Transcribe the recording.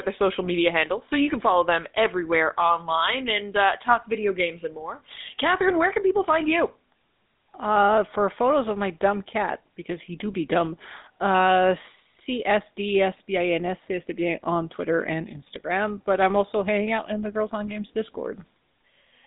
out their social media handle so you can follow them everywhere online and uh, talk video games and more. Catherine, where can people find you? Uh, for photos of my dumb cat because he do be dumb. Uh, CSDSBINS on Twitter and Instagram, but I'm also hanging out in the Girls on Games Discord.